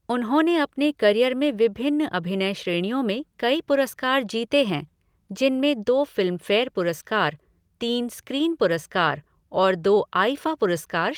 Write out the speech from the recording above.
उन्होंने अपने करियर में विभिन्न अभिनय श्रेणियों में कई पुरस्कार जीते हैं जिनमें दो फ़िल्मफ़ेयर पुरस्कार, तीन स्क्रीन पुरस्कार और दो आईफ़ा पुरस्कार